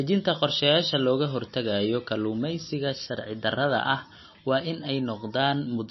Dejinta qorshayaasha looga hortagayo kalluumeysiga sharci darrada ah waa in ay noqdaan